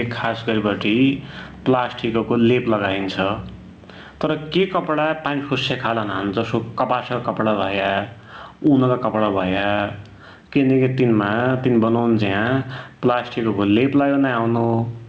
खासगरिवठे प्लास्टिकको लेप लगाइन्छ । तर केइ कपडा पानी सोस्या खालका हुनान् । जसो कपासका कपडा भया, उनका कपडा भया किनकि तिनमा तिन बनुन्ज्या प्लास्टिकको लेप लाया नाइ हुनो,